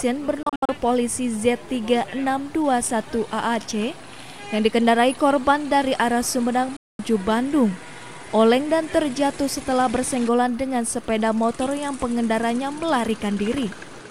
bernomor polisi Z3621AAC yang dikendarai korban dari arah Sumedang menuju Bandung oleng dan terjatuh setelah bersenggolan dengan sepeda motor yang pengendaranya melarikan diri.